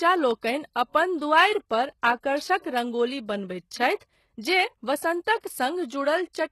लोकनि अपन दुआरि पर आकर्षक रंगोली बनबैत छथि जे वसन्तक सङ्ग जुड़ल